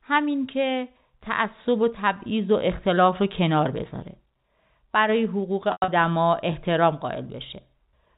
همین که تعصب و تبعیض و اختلاف رو کنار بذاره برای حقوق آدما احترام قائل بشه